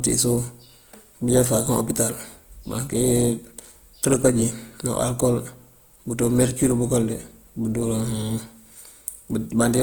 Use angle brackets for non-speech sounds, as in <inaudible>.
mëëntíisú biyáfá opital má keetër kánjin dí alëkol búţú merëkur bëkël dí <hesitation> búmbandir